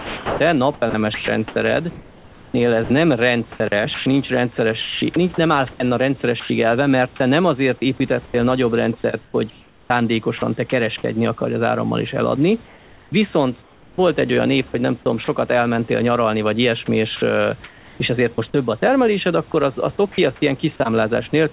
hogy ha a te napelemes rendszered ez nem rendszeres, nincs rendszeresség, nincs, nem áll fenn a rendszeresség elve, mert te nem azért építettél nagyobb rendszert, hogy szándékosan te kereskedni akarj az árammal is eladni, viszont volt egy olyan év, hogy nem tudom, sokat elmentél nyaralni, vagy ilyesmi, és, és ezért most több a termelésed, akkor az, azt oké, azt ilyen kiszámlázás nélkül